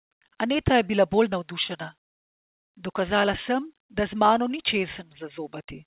Aneta je bila bolj navdušena: "Dokazala sem, da z mano ni češenj za zobati.